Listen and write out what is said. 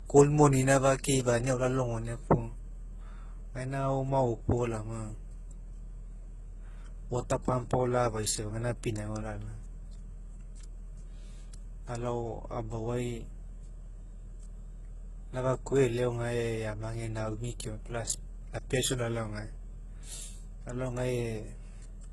gole monina afa keifaninia ao lalogonia puo gaina ao maopo lao gapuo water pump ao la'afaisa efua gaina pinauga lalao lalao. Abau'ai lau afakuau e'ele ao gae eamage naomi keama puo la spi laea'aisoge lalao gae, lalao gae